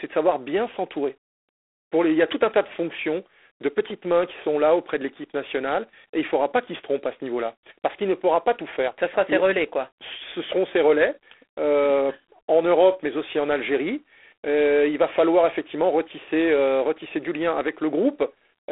c'est de savoir bien s'entourer. Pour il y a tout un tas de fonctions, de petites mains qui sont là auprès de l'équipe nationale, et il ne faudra pas qu'il se trompe à ce niveau-là, parce qu'il ne pourra pas tout faire. Ça sera ses relais, quoi. Ce seront ses relais, euh, en Europe, mais aussi en Algérie. Euh, il va falloir effectivement retisser du lien avec le groupe. il